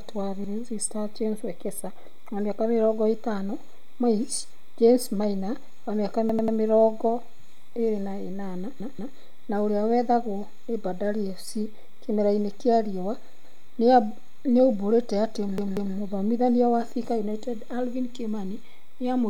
wa ulinzi stars James Wekesa, wa mĩaka mĩrongo ĩtano, (Maich) Julius Maina , wa mĩaka mĩrongo ĩrĩ na ĩnana, na urĩa wethagwo nĩ Bandari FC kĩmera-inĩ kĩa riũa nĩaumbũrĩte atĩ mũthomithania wa Thika United Alvin Kimani